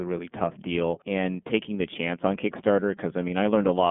a really tough deal and taking the chance on Kickstarter because I mean, I learned a lot